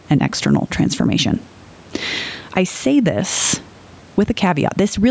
an external transformation. I say this with a caveat. This